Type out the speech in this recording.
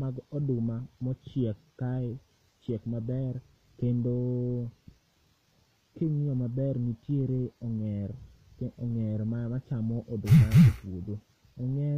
mag oduma mochiek kae chiek maber, kendo king'io maber, nitiere ong'er ong'er ma machamo oduma e puodho. Ong'er